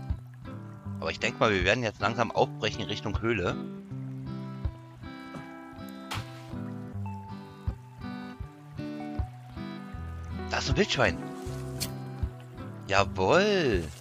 Aber ich denke mal, wir werden jetzt langsam aufbrechen Richtung Höhle. Das ist ein Wildschwein. Jawoll.